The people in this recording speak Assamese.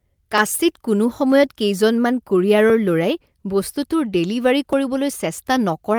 কাচিৎ কোনো সময়ত কেইজনমান কোৰিয়াৰৰ ল'ৰাই বস্তুটোৰ ডেলিভাৰী কৰিবলৈ চেষ্টা